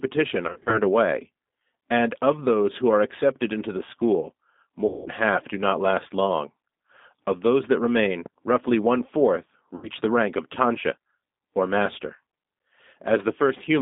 petition are turned away, and of those who are accepted into the school, more half do not last long. Of those that remain, roughly one fourth reach the rank of Tansha, or master. As the first human